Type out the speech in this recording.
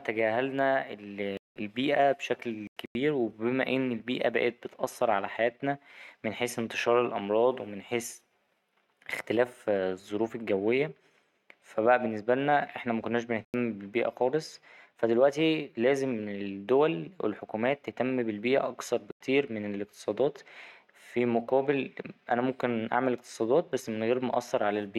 تجاهلنا البيئة بشكل كبير وبما إن البيئة بقت بتأثر على حياتنا من حيث إنتشار الأمراض ومن حيث إختلاف الظروف الجوية فا بقى بالنسبالنا إحنا مكناش بنهتم بالبيئة خالص فا دلوقتي لازم الدول والحكومات تهتم بالبيئة أكثر بكتير من الإقتصادات في مقابل أنا ممكن أعمل إقتصادات بس من غير ما أأثر على